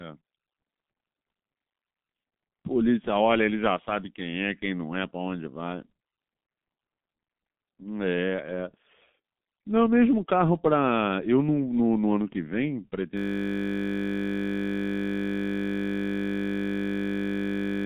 É. Polícia olha, ele já sabe quem é, quem não é, pra onde vai. É, é. Não, mesmo carro pra. Eu no, no, no ano que vem pretendo